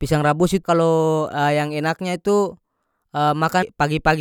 pisang rabus itu kalo yang enaknya tu makan pagi-pagi